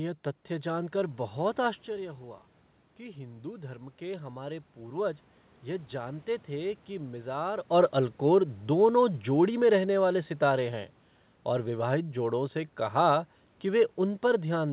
यह तथ्य जानकर बहुत आश्चर्य हुआ कि हिंदू धर्म के हमारे पूर्वज यह जानते थे कि मिज़ार और अल्कोर दोनों जोड़ी में रहने वाले सितारे हैं और विवाहित जोड़ों से कहा कि वे उन पर ध्यान